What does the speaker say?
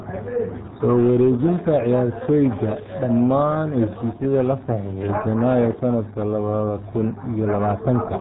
Soo wareejinta ciyaartoyga: Dhammaan heshiisyada la saxeexay Janaayo sanadka labada kun iyo labatanka